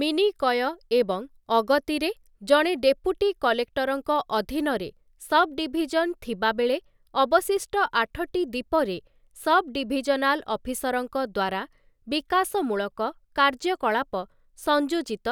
ମିନିକୟ ଏବଂ ଅଗତିରେ, ଜଣେ ଡେପୁଟି କଲେକ୍ଟରଙ୍କ ଅଧୀନରେ ସବ୍ ଡିଭିଜନ୍ ଥିବାବେଳେ ଅବଶିଷ୍ଟ ଆଠଟି ଦ୍ଵୀପରେ ସବ୍ ଡିଭିଜନାଲ ଅଫିସରଙ୍କ ଦ୍ଵାରା ବିକାଶମୂଳକ କାର୍ଯ୍ୟକଳାପ ସଂଯୋଜିତ